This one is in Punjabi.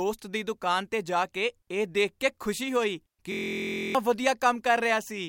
ਦੋਸਤ ਦੀ ਦੁਕਾਨ 'ਤੇ ਜਾ ਕੇ ਇਹ ਦੇਖ ਕੇ ਖੁਸ਼ੀ ਹੋਈ ਕਿ ਵਧੀਆ ਕੰਮ ਕਰ ਰਿਹਾ ਸੀ।